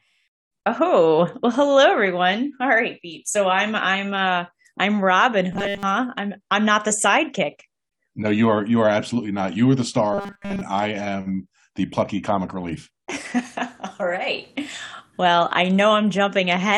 oh, well, hello, everyone. All right, Pete. So I'm I'm uh I'm Robin Hood, huh? I'm I'm not the sidekick. No, you are you are absolutely not. You are the star, and I am the plucky comic relief. All right. Well, I know I'm jumping ahead